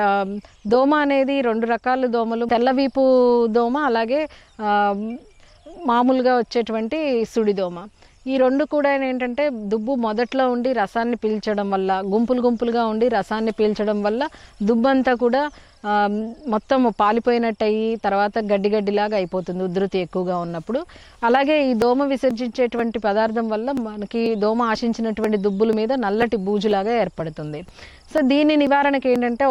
దోమ అనేది రెండు రకాల దోమలు తెల్లవీపు దోమ అలాగే మామూలుగా వచ్చేటువంటి సుడిదోమ ఈ రెండు కూడా ఏంటంటే దుబ్బు మొదట్లో ఉండి రసాన్ని పీల్చడం వల్ల గుంపులు గుంపులుగా ఉండి రసాన్ని పీల్చడం వల్ల దుబ్బంతా కూడా మొత్తం పాలిపోయినట్టు అయ్యి తర్వాత గడ్డి గడ్డిలాగా అయిపోతుంది ఉధృతి ఎక్కువగా ఉన్నప్పుడు అలాగే ఈ దోమ విసర్జించేటువంటి పదార్థం వల్ల మనకి దోమ ఆశించినటువంటి దుబ్బుల మీద నల్లటి బూజులాగా ఏర్పడుతుంది సో దీని నివారణకి ఏంటంటే